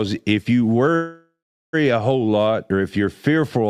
if you worry a whole lot or if you're fearful